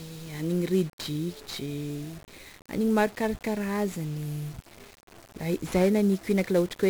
aniny ridritry, aniny maro karakarazany, zay e naniko inaky la ohatry ka